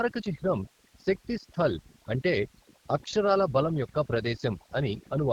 చిహ్నం శక్తి స్థల్, అంటే అక్షరాల బలం యొక్క ప్రదేశం అని అనువాదం.